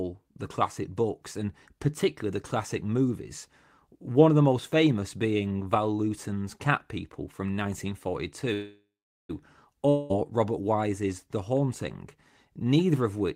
the classic books and particularly the classic movies. One of the most famous being Val Lewton's Cat People from 1942, or Robert Wise's The Haunting, neither of which